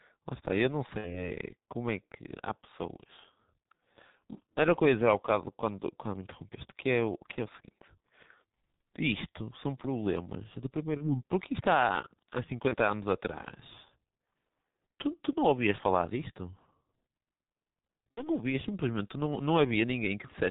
lá está, eu não sei é, como é que há pessoas. Era o que eu ia dizer há bocado quando, quando me interrompeste, que é o, que é o seguinte. Isto são problemas do primeiro Porque isto há, há 50 anos atrás. Tu, tu não ouvias falar disto? ouvias, simplesmente. Tu não, não havia ninguém que dissesse: